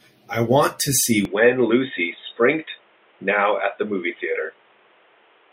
I want to see Wenn Lucy springt now at a movie theatre.